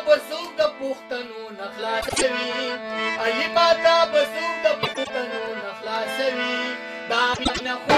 پوښتنو نخلاصوي علي ماتا بسو د پوښتنو نخلاصوي دا مینه خو